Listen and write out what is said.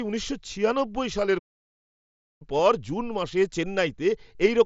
উনিশশো ছিয়ানব্বই সালের পর জুন মাসে চেন্নাইতে এই